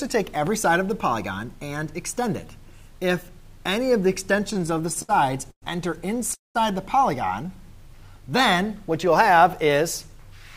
to take every side of the polygon and extend it. If any of the extensions of the sides enter inside the polygon, then what you'll have is